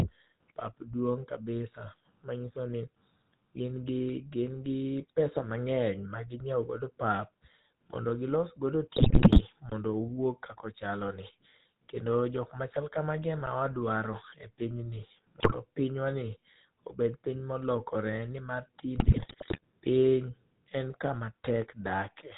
Pap duong' kabisa, manyiso ni gin gi, gin gi pesa mangény ma ginyiewo godo pap, mondo gilos godo tijni mondo owuog kaka ochaloni. Kendo jokma chal kamagi ema wadwaro e pinyni. Mondo pinywani, obed piny ma olokore ni mar tinde piny en kama tek dake.